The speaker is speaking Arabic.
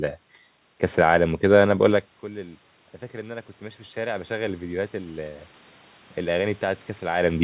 كأس العالم وكده أنا بقول لك كل ال... أنا فاكر إن أنا كنت ماشي في الشارع بشغل الفيديوهات ال... الأغاني بتاعت كأس العالم